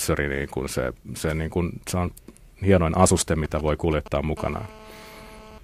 niin kuin se, se, niin kuin, se on hienoin asuste, mitä voi kuljettaa mukanaan.